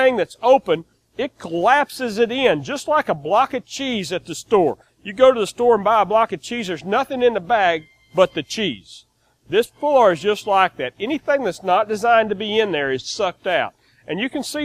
that's open, it collapses it in just like a block of cheese at the store. You go to the store and buy a block of cheese, there's nothing in the bag but the cheese. This floor is just like that. Anything that's not designed to be in there is sucked out. And you can see